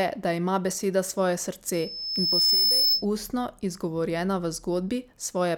da ima beseda svoje srce in, posebej ustno izgovorjena v zgodbi, svoje